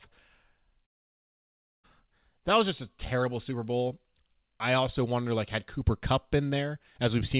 that was just a terrible Super Bowl. I also wonder like had Cooper Kupp been there as we've seen